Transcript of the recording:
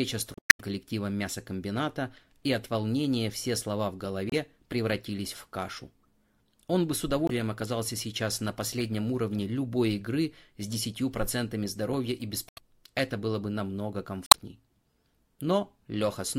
с коллективом мясокомбината, и от волнения все слова в голове превратились в кашу. Он бы с удовольствием оказался сейчас на последнем уровне любой игры с 10% здоровья и без Это было бы намного комфортней. Но Леха